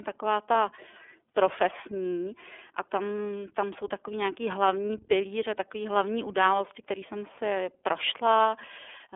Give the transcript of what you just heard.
taková ta profesní a tam, tam jsou takový nějaký hlavní pilíře, takový hlavní události, které jsem si prošla eh,